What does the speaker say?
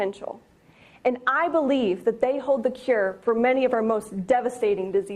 potential and I believe that they hold the cure for many of our most devastating